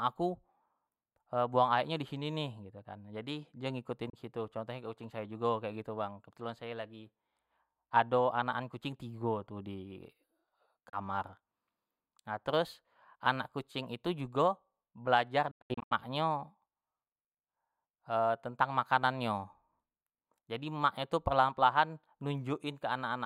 emak aku buang aek nyo disini nih gitu kan, jadi dio ngikutin kito, contohnyo kucing ayo jugo kek gitu bang, kebetulan sayo lagi ado anak an kucing tigo tu dikamar, nah terus anak kucing tu jugo belajar dari emaknyo, tentang makanannyo. jadi emak nyo tu perlahan-perlahan nunjuk in ke anak-anak